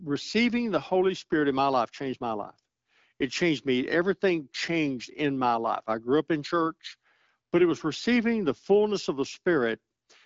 receiving the Holy Spirit in my life changed my life. It changed me. Everything changed in my life. I grew up in church, but it was receiving the fullness of the Spirit